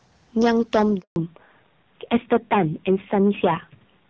Ngiam Tong Esther Tan and Sunny Sia